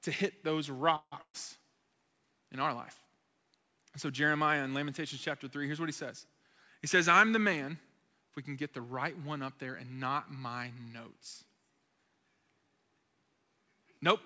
to hit those rocks in our life. And so Jeremiah in Lamentations chapter 3, here's what he says He says, I'm the man, if we can get the right one up there and not my notes. Nope.